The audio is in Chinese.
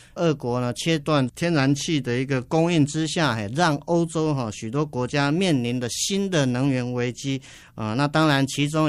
俄国呢切断天然气的一个供应之下，嘿，让欧洲哈许多国家面临的新的能源危机啊。那当然，其中